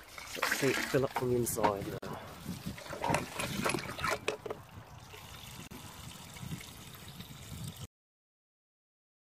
So let's see, it fill up from the inside now.